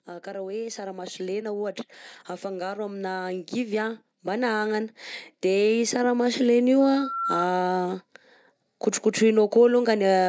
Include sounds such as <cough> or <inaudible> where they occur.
kara hoe tsaramaso lena ohatra afangaro amina angivy mbana agnana, de i tsaramaso lena io an <hesitation> kotrokotroinao akao alongany